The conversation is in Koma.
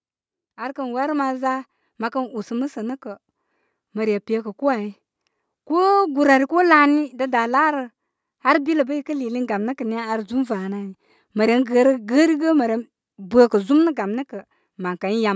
Aar kən warə ma za, məkən usə musə nə kə mə re pekə' koo ai. Ko gur ari ko laamni dā daa laa rə, har bile bə'i lii lin. Gam nə kə niya, ar zum vanə ai. Mə ren gərə, gə gərigə mə ren bə kə nə gam nə kə' mən kən yam